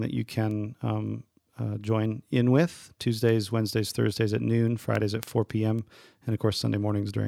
that you can um, uh, join in with Tuesdays, Wednesdays, Thursdays at noon, Fridays at 4 p.m., and of course Sunday mornings during